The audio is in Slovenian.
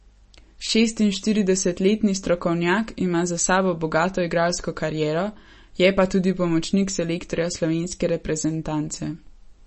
Šestinštiridesetletni strokovnjak ima za sabo bogato igralsko kariero, je pa tudi pomočnik selektorja slovenske reprezentance.